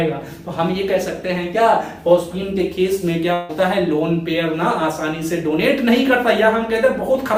पाएगा तो हम ये कह सकते हैं क्या के केस में क्या होता है लोन पेयर ना आसान आसानी से डोनेट नहीं करता या हम कहते हैं बहुत